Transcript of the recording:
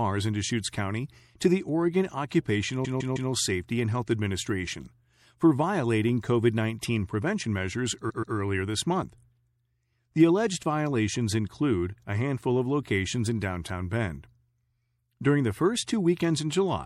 bars in Deschutes County to the Oregon Occupational Safety and Health Administration for violating COVID 19 prevention measures earlier this month. The alleged violations include a handful of locations in downtown Bend. During the first two weekends in July,